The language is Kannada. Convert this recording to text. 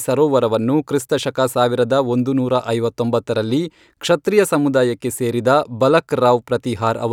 ಸರೋವರವನ್ನು ಕ್ರಿಸ್ತ ಶಕ ಸಾವಿರದ ಒಂದುನೂರಾ ಐವತ್ತೊಂಬತ್ತರಲ್ಲಿ, ಕ್ಷತ್ರಿಯ ಸಮುದಾಯಕ್ಕೆ ಸೇರಿದ ಬಲಕ್ ರಾವ್ ಪ್ರತಿಹಾರ್